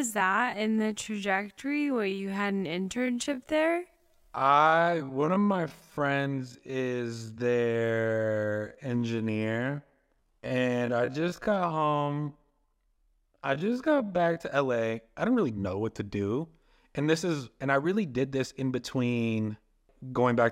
that in the trajectory where you had an internship there? I one of my friends is their engineer and I just got home. I just got back to LA. I didn't really know what to do. And this is, and I really did this in between going back